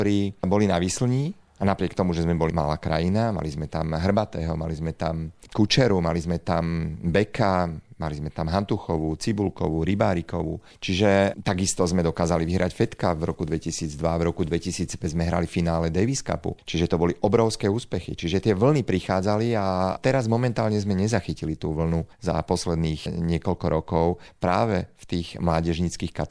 ktorí boli na vyslní, a napriek tomu, že sme boli malá krajina, mali sme tam Hrbatého, mali sme tam Kučeru, mali sme tam Beka, Mali sme tam Hantuchovú, Cibulkovú, Rybárikovú. Čiže takisto sme dokázali vyhrať Fedka v roku 2002, v roku 2005 sme hrali finále Davis Cupu. Čiže to boli obrovské úspechy. Čiže tie vlny prichádzali a teraz momentálne sme nezachytili tú vlnu za posledných niekoľko rokov práve v tých mládežnických